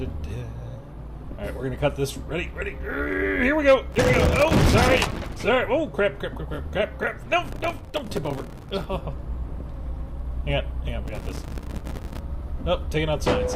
da, Alright, we're gonna cut this. Ready, ready. Here we go. Here we go. Oh, sorry. Sorry. Oh, crap, crap, crap, crap, crap, crap. No, no, don't tip over. Hang on, hang on, we got this. Nope, taking out signs.